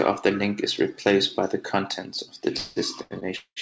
of the link is replaced by the contents of the destination